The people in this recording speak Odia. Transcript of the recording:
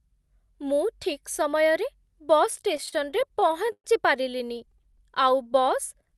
ମୁଁ ଠିକ୍ ସମୟରେ ବସ୍ ଷ୍ଟେସନ୍‌ରେ ପହଞ୍ଚି ପାରିଲିନି ଆଉ ବସ୍